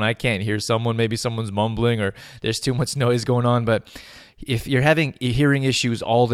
I can't hear someone. Maybe someone's mumbling or there's too much noise going on, but if you're having hearing issues all the